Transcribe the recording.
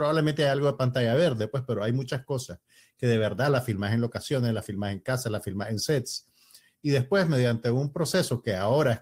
probablemente hay algo de pantalla verde, pues, pero hay muchas cosas que de verdad la filmas en locaciones, la filmas en casa, la filmas en sets, y después mediante un proceso que ahora es